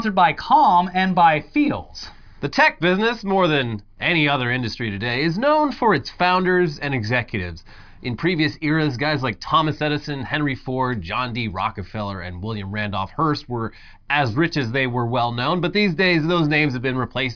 by Calm and by Feals. The tech business, more than any other industry today, is known for its founders and executives. In previous eras, guys like Thomas Edison, Henry Ford, John D. Rockefeller, and William Randolph Hearst were as rich as they were well known, but these days those names have been replaced